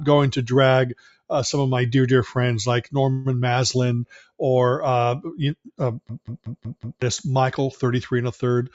going to drag uh, some of my dear, dear friends like Norman Maslin or uh, uh, finest Michael, 33 and a third.